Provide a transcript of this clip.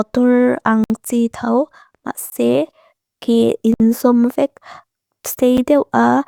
motur ang tītau, ma sē, kī insum vek pseidew a